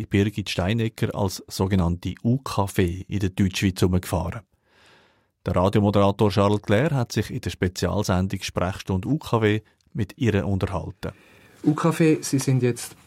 Birgit Steinecker als sogenannte UKW in der Deutschschweiz umgefahren. Der Radiomoderator Charles Claire hat sich in der Spezialsendung Sprechstunde UKW mit ihr unterhalten. UKW, Sie sind jetzt